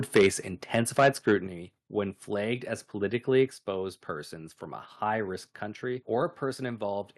face intensified scrutiny when flagged as politically exposed persons from a high risk country or a person involved